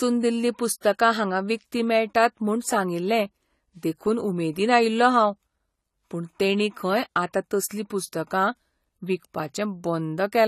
दिल्लीं पुस्तकां हांगां विकतीं मेळटात म्हूण सांगिल्लें देखून उमेदीन आयिल्लों हांव. पूण तेणीं खंय आतां तसलीं पुस्तकां विकपाचें बंद केलां.